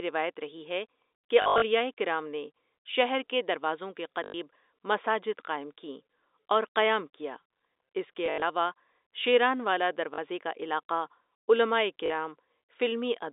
روایت رہی ہے کہ اولیائ کرام نے شہر کے دروازوں کے قریب مساجد قائم کیں اور قیام کیا اس کے علاوہ شیرانوالہ دروازے کے علاقہ علمائے کرام، فلمی